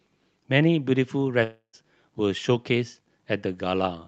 many beautiful dresses were showcased at the gala